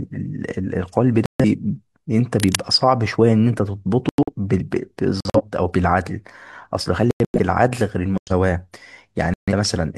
ال- ال- القلب ده بي انت بيبقى صعب شويه ان انت تضبطه بال- ب- بالظبط او بالعدل اصل خلي العدل غير المساواه يعني مثلا